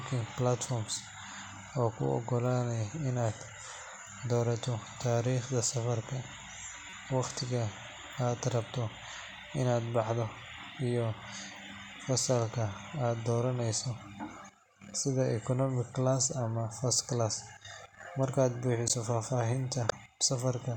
booking platforms oo kuu oggolaanaya inaad doorato taariikhda safarka, waqtiga aad rabto inaad baxdo, iyo fasalka aad doonayso sida economy class ama first class. Markaad buuxiso faahfaahinta safarka,